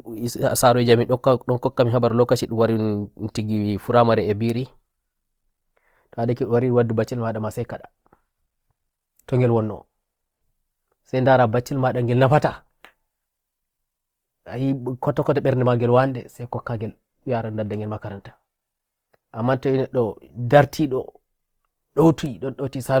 saroje amin ndon hokka min habar lokaci ndun wari ndun tiggi primary a birito yadake ndun wari ndun waddi baccel mada ma sai kadato ngel wonnosai ndara baccel mada ngel nafataayi kota kota mber nde magel wandesai kokka ngelndun yaragel ndun naddagel makarantaamma toyi neddondarti ndon ndoti ndon ndoti saroje